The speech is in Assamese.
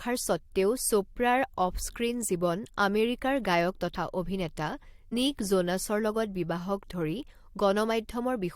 ৰখাৰ স্বত্ত্বেও চোপ্ৰাৰ অফ স্ক্ৰীণ জীৱন আমেৰিকাৰ গায়ক তথা অভিনেতা নিক জোনাছৰ লগত বিবাহক ধৰি গণমাধ্যমৰ